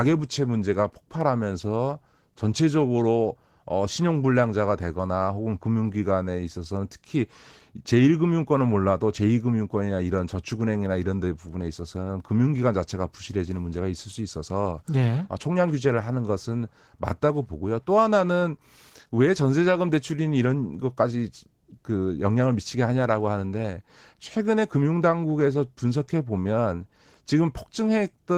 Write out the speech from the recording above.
가계부채 문제가 폭발하면서 전체적으로 어, 신용불량자가 되거나 혹은 금융기관에 있어서는 특히 제1금융권은 몰라도 제2금융권이나 이런 저축은행이나 이런 데 부분에 있어서는 금융기관 자체가 부실해지는 문제가 있을 수 있어서 네. 어, 총량 규제를 하는 것은 맞다고 보고요. 또 하나는 왜 전세자금 대출이니 이런 것까지 그 영향을 미치게 하냐라고 하는데 최근에 금융당국에서 분석해 보면 지금 폭증했던